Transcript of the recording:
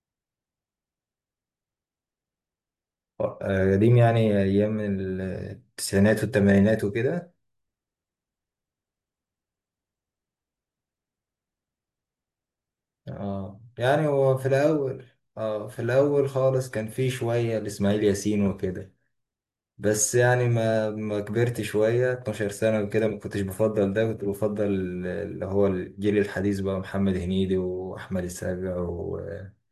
آه، قديم يعني ايام التسعينات والثمانينات وكده اه يعني هو في الاول اه في الاول خالص كان في شوية لاسماعيل ياسين وكده بس يعني ما ما كبرت شوية 12 سنة وكده ما كنتش بفضل ده كنت بفضل اللي هو الجيل الحديث بقى محمد هنيدي واحمد السقا و-